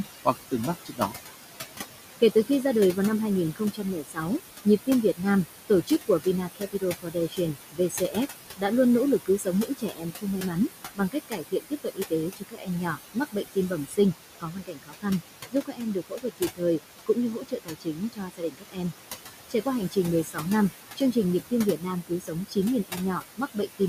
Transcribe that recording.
hoặc từng mắc trước đó. Kể từ khi ra đời vào năm 2006, Nhịp tim Việt Nam, tổ chức của Vina Capital Foundation, VCF, đã luôn nỗ lực cứu sống những trẻ em không may mắn bằng cách cải thiện tiếp cận y tế cho các em nhỏ mắc bệnh tim bẩm sinh có hoàn cảnh khó khăn, giúp các em được phẫu thuật kịp thời cũng như hỗ trợ tài chính cho gia đình các em. Trải qua hành trình 16 năm, chương trình Nhịp tim Việt Nam cứu sống 9.000 em nhỏ mắc bệnh tim